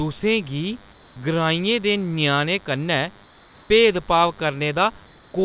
तुसें गी ग्राइंयें दे ञ्याणें कन्नै भेद-भाव करने दा